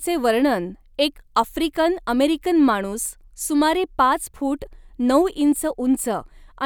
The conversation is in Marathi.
वर्णन एक आफ्रिकन अमेरिकन माणूस, सुमारे पाच फूट नऊ इंच उंच आणि